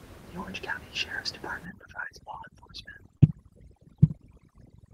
The Orange County Sheriff's Department provides law enforcement.